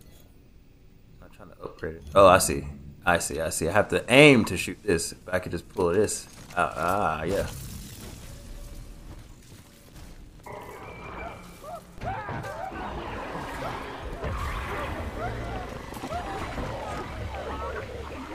oh, to Oh, I see. I see, I see. I have to aim to shoot this. If I could just pull this out. Ah, yeah.